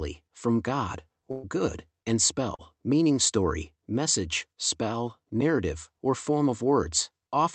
from God, or good, and spell, meaning story, message, spell, narrative, or form of words, often